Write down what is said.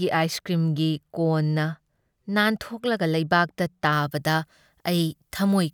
ice ꯀ꯭ꯔꯤꯝꯒꯤ ꯀꯣꯟꯅ ꯅꯥꯟꯊꯣꯛꯂꯒ ꯂꯩꯕꯥꯛꯇ ꯇꯥꯕꯗ ꯑꯩ ꯊꯃꯣꯏ